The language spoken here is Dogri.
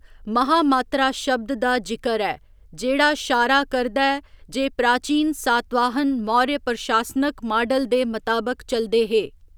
महा मात्तरा शब्द दा जिकर ऐ जेह्‌‌ड़ा शारा करदा ऐ जे प्राचीन सातवाहन मौर्य प्रशासनक माडल दे मताबक चलदे हे।